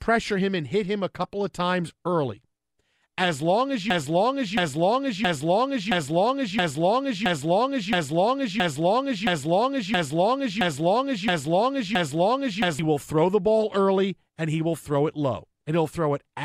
pressure him and hit him a couple of times early, as long as you will throw the ball early and he will throw it low. And he'll throw it